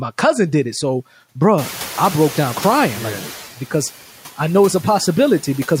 My cousin did it. So, bruh, I broke down crying. Like yeah. because I know it's a possibility because